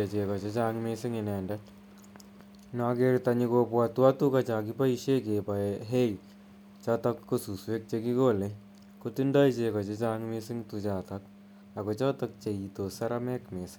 chego che chang' missing' inendet. Inaker tanyi kopwatwa tuga cha kipaishe kepae hay chotook ko susweek che kikolei, kotindoi chego che chang missing' tuchotok ako chot che iitos sarameek missing'.